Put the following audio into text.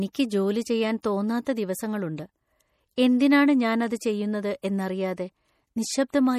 എനിക്ക് ജോലി ചെയ്യാൻ തോന്നാത്ത ദിവസങ്ങളുണ്ട്, എന്തിനാണ് ഞാൻ അത് ചെയ്യുന്നത് എന്നറിയാതെ നിശബ്ദമായി